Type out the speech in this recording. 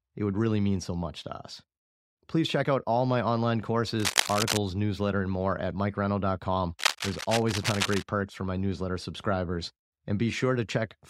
It would really mean so much to us. Please check out all my online courses, articles, newsletter, and more at mikereinold.com. There's always a ton of great perks for my newsletter subscribers. And be sure to check for